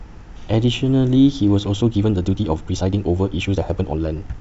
additionally he was also given the duty of presiding over issues that happen on land